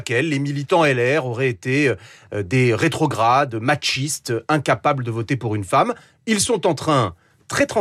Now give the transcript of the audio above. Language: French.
laquelle les militants LR auraient été euh, des rétrogrades, machistes, incapables de voter pour une femme. Ils sont en train, très